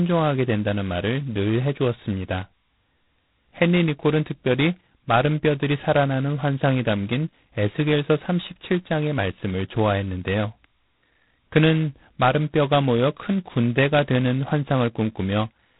순종하게 된다는 말을 늘 해주었습니다. 헨리 니콜은 특별히 마른 뼈들이 살아나는 환상이 담긴 에스겔서 37장의 말씀을 좋아했는데요. 그는 마른 뼈가 모여 큰 군대가 되는 환상을 꿈꾸며